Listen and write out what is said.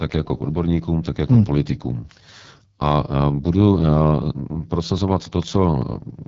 tak jako k odborníkům, tak jako hmm. k politikům. A budu eh, prosazovat to, co eh,